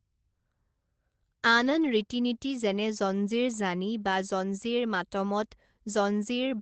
আন আন ৰীতি নীতি যেনে জঞ্জীৰ জানি বা জঞ্জীৰ মাতমত জঞ্জীৰ